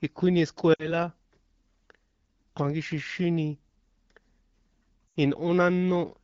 ikjuini escuela kjuankíxixíni inꞌó nánó